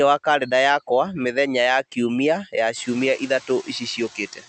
wa karenda yakwa mĩthenya ya kiumia ya ciumia ithatũ ici ciũkĩte